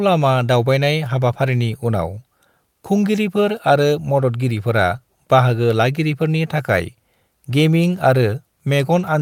लामा दावबायनाय हाबाफारिनि उनाव, खुंगिरिफोर आरो मददगिरिफोरा बाहागो लागिरिफोरनि थाखाय गेमिं आरो मेगन-आनजाद